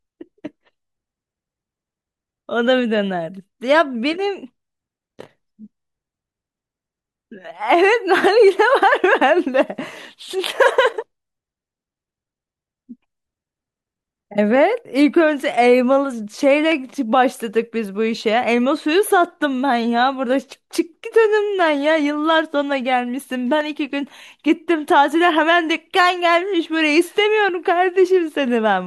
O da bir döner. Ya benim Evet nargile var bende. Evet ilk önce elmalı şeyle başladık biz bu işe. Elma suyu sattım ben ya burada çık, çık git önümden ya yıllar sonra gelmişsin. Ben iki gün gittim tatile hemen dükkan gelmiş buraya istemiyorum kardeşim seni ben